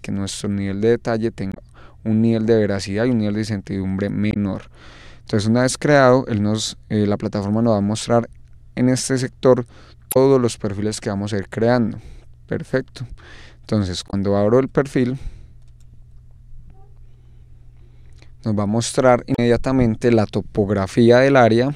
que nuestro nivel de detalle tenga un nivel de veracidad y un nivel de incertidumbre menor. Entonces, una vez creado, él nos, eh, la plataforma nos va a mostrar en este sector todos los perfiles que vamos a ir creando. Perfecto. Entonces, cuando abro el perfil, nos va a mostrar inmediatamente la topografía del área